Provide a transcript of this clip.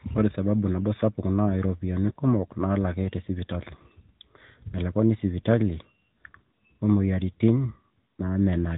ore sababu nabo sapuk naa iropiyiani kumok naalaki tesipitali, elakwani esipitali, omweyiaritin naamenarri